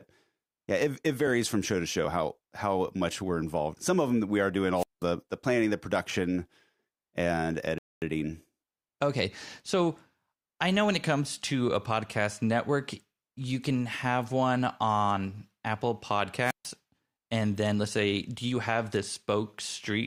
yeah, it, it varies from show to show how how much we're involved. Some of them that we are doing the the planning, the production, and editing. Okay, so I know when it comes to a podcast network, you can have one on Apple Podcasts, and then let's say, do you have the Spoke Street